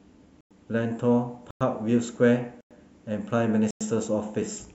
Lentor Parkview Square and Prime Minister's Office